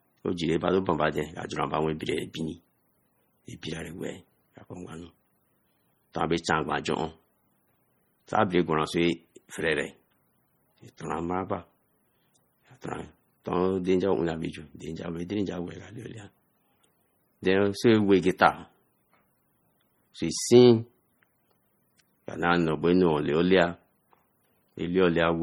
ojii rah banban aden nka pien abieni, a bierai weeh. Nten abera chan gwan ajor on, say bae gwaran sah churere, oton danger abera ju. Soe weeh egeta, insen ka na olao laya, a lao laya